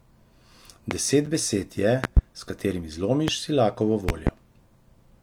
Deset besed je, s katerimi zlomiš silakovo voljo.